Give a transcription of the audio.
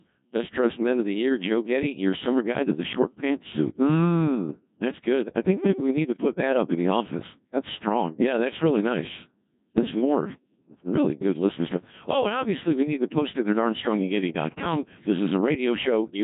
Best Dressed Men of the Year, Joe Getty, your summer guy to the short pants Mm. That's good. I think maybe we need to put that up in the office. That's strong. Yeah, that's really nice. That's more really good listener stuff. Oh, and obviously we need to post it at armstrongandgetty.com. This is a radio show. You